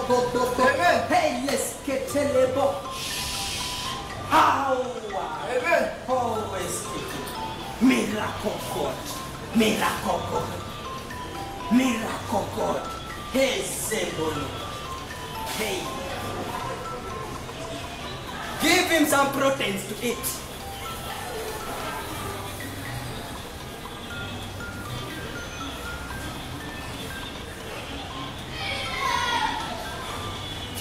bogodogo! Hey! Eh, power. Amen. Power is speaking. Miracle God. Miracle God. Miracle God. Hey, Hey. Give him some proteins to eat.